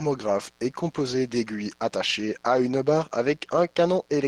dermographe est composé d'aiguilles attachées à une barre avec un canon